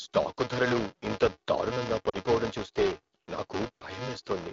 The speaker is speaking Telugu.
స్టాక్ ధరలు ఇంత దారుణంగా పడిపోవడం చూస్తే నాకు భయం వేస్తోంది.